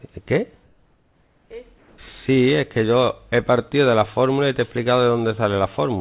¿Es qué? Esto. Sí, es que yo he partido de la fórmula y te he explicado de dónde sale la fórmula.